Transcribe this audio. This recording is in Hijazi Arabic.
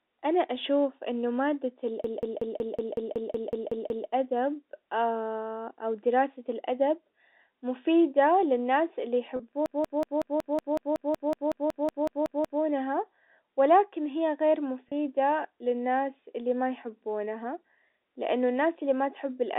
انا اشوف انه مادة الادب او دراسة الادب مفيدة للناس اللي يحبونها، ولكن هي غير مفيدة للناس اللي ما يحبونها، لانه الناس اللي ما تحب